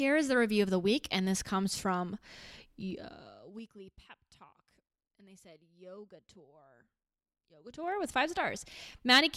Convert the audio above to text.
Here is the review of the week, and this comes from uh, Weekly Pep Talk, and they said Yoga Tour. Yoga Tour with five stars. Maddie